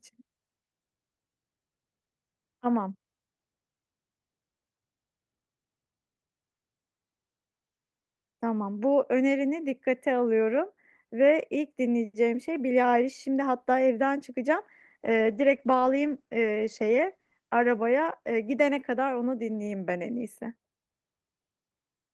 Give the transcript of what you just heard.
için. Tamam, tamam. Bu önerini dikkate alıyorum ve ilk dinleyeceğim şey Billie Eilish. Şimdi hatta evden çıkacağım. E, direkt bağlayayım e, şeye, arabaya. E, gidene kadar onu dinleyeyim ben en iyisi.